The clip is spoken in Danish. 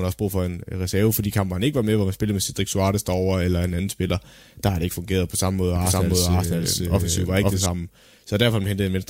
man også brug for en reserve, fordi kampen han ikke var med, hvor man spillede med Cedric Suarez derover eller en anden spiller, der har det ikke fungeret på samme måde, og Arsenals øh, offensiv var ikke det samme. Så derfor har man hentet en